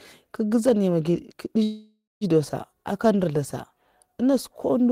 ko ndo